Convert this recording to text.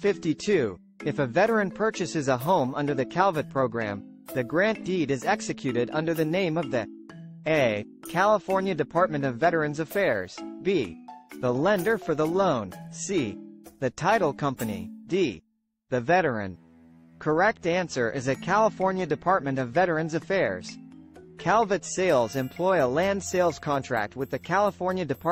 52. If a veteran purchases a home under the CalVet program, the grant deed is executed under the name of the A. California Department of Veterans Affairs, B. The lender for the loan, C. The title company, D. The veteran. Correct answer is a California Department of Veterans Affairs. CalVet Sales employ a land sales contract with the California Department